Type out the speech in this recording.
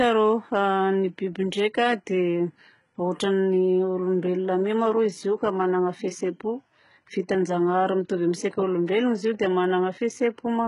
arô! Ny biby ndraika a dia a ohatran'ny olombelona mi ma rô izy io ka manana fihetsem-po. Vitan-janahary mitovy amintsika olombelona izy io dia manana fihetsem-po